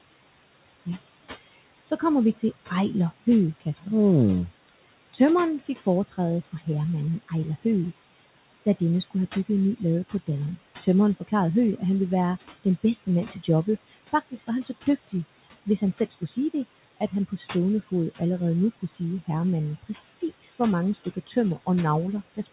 ja. Så kommer vi til Ejler Hø, Kasper. Mm. Tømmeren fik foretrædet for herremanden Ejler Hø, da denne skulle have bygget en ny lade på Dallon. Tømmeren forklarede Hø, at han ville være den bedste mand til jobbet. Faktisk var han så dygtig, hvis han selv skulle sige det, at han på stående fod allerede nu kunne sige herremanden præcis, hvor mange stykker tømmer og navler, der skulle til